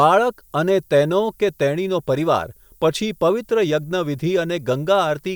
બાળક અને તેનો કે તેણીનો પરિવાર પછી પવિત્ર યજ્ઞ વિધિ અને ગંગા આરતી